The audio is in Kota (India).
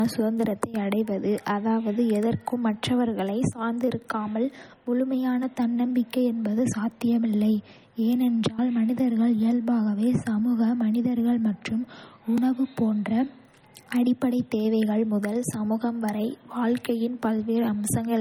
சுதந்திரத்தை அடைவது, அதாவது எதற்கும் மற்றவர்களைச் சார்ந்திருக்காமல் முழுமையான தன்னம்பிக்கை என்பது சாத்தியமில்லை, ஏனென்றால் மனிதர்கள் இயல்பாகவே சமூக மனிதர்கள் மற்றும் உணவு போன்ற அடிப்படைத் தேவைகள் முதல் சமூகம் வரை வாழ்க்கையின் பல்வேறு அம்சங்களுக்கு